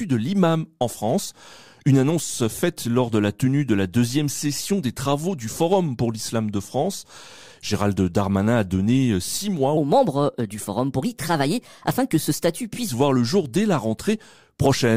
de l'imam en France une annonce faite lors de la tenue de la deuxième session des travaux du Forum pour l'Islam de France. Gérald Darmanin a donné euh, six mois aux membres euh, du Forum pour y travailler afin que ce statut puisse voir le jour dès la rentrée prochaine.